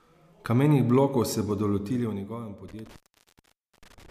Kamenih blokov se bodo lotili v njegovem